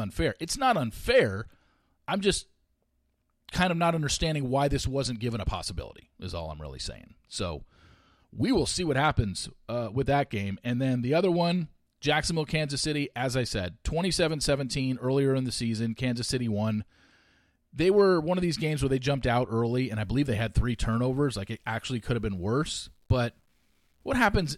unfair. It's not unfair. I'm just kind of not understanding why this wasn't given a possibility, is all I'm really saying. So we will see what happens uh, with that game. And then the other one Jacksonville, Kansas City, as I said, 27 17 earlier in the season, Kansas City won. They were one of these games where they jumped out early, and I believe they had three turnovers. Like it actually could have been worse. But what happens